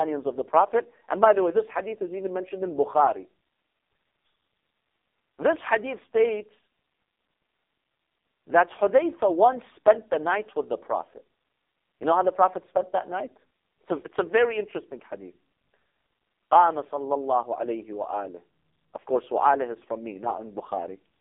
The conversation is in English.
of the Prophet, and by the way, this hadith is even mentioned in Bukhari. This hadith states that Hudayfa once spent the night with the Prophet. You know how the Prophet spent that night? It's a, it's a very interesting hadith. قام صلى الله عليه وآله Of course, وآله is from me, not in Bukhari.